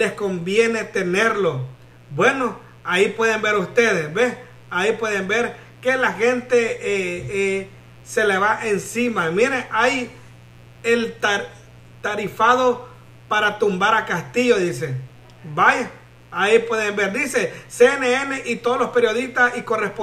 les conviene tenerlo. Bueno, ahí pueden ver ustedes, ¿ves? Ahí pueden ver que la gente eh, eh, se le va encima. Miren, ahí el tarifado para tumbar a Castillo, dice. Vaya. Ahí pueden ver, dice CNN y todos los periodistas y